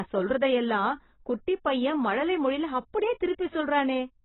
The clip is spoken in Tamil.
சொல்றதையெல்லாம், குட்டிப் பையன் மழலை மொழில அப்டியே திருப்பி சொல்றானே...